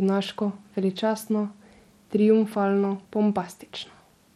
junaško, veličastno, triumfalno, bombastično.